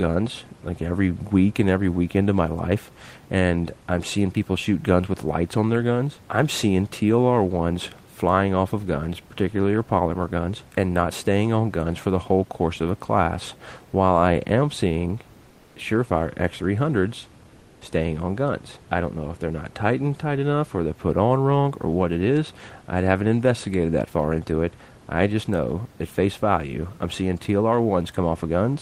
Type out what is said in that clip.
guns like every week and every weekend of my life and I'm seeing people shoot guns with lights on their guns. I'm seeing TLR1s flying off of guns, particularly your polymer guns, and not staying on guns for the whole course of a class, while I am seeing Surefire X300s staying on guns. I don't know if they're not tightened tight enough or they're put on wrong or what it is. I haven't investigated that far into it. I just know at face value, I'm seeing TLR1s come off of guns